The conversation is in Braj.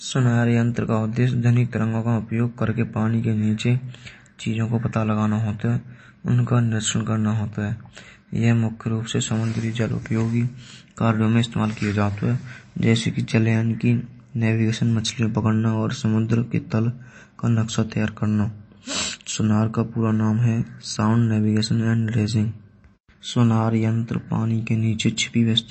सुनार यंत्र का उद्देश्य ध्वनि तरंगों को उपयोग करके पानी के नीचे चीज़ों को पता लगाणो होता है। उनका निरीक्षण कर्णो होत है। यह मुख्य रूप से समुद्रि जाल उपयोगी कार्यो में इस्तेमाल कियो जातो है। जैसे की चलयान की नेविगेशन मछली पकड़णो और समुद्रि की तेल का नक्शा तैयार कर्णो। सुनार का पूरा नाम है साउंड नेविगेशन और नाराजिंग सुनार यंत्र पानी के नीचे छुपी वस्तुओ